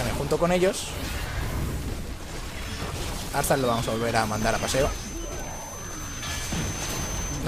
me junto con ellos Arzal lo vamos a volver a mandar a paseo.